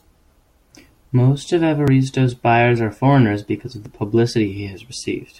Most of Evaristo's buyers are foreigners because of the publicity he has received.